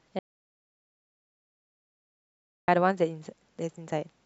ya the one that's in~ that's inside